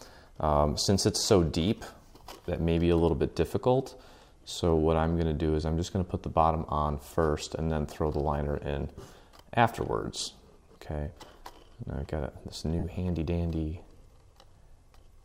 Um, since it's so deep, that may be a little bit difficult. So what I'm going to do is I'm just going to put the bottom on first and then throw the liner in afterwards. Okay, now I've got this new handy dandy